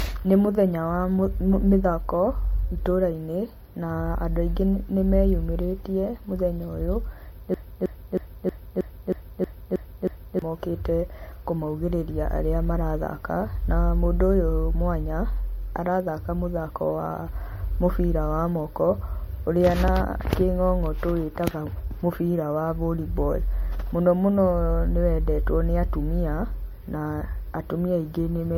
Nĩ mũthenya wa mĩthako itũra-inĩ. Na andũ aingĩ nĩ meyumĩrĩtie mũthenya ũyũ, mokĩte kũmaũgĩrĩria arĩa marathaka. Na mũndũ ũyũ mwanya, arathaka mũthako wa mũbira wa moki, ũrĩa na kĩng'ong'o tũwĩtaga mũbira wa vollyball. Mũno mũno nĩ wendetwo nĩ atumia, na atumia aingĩ nĩ